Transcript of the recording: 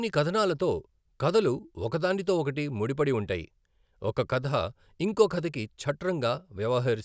కొన్నికథనాలతో, కథలు ఒకదానితో ఓకటి ముడి పడి ఉంటాయి, ఒక కథ ఇంకో కథకి ఛట్రంగా వ్యవహరిస్తుంది.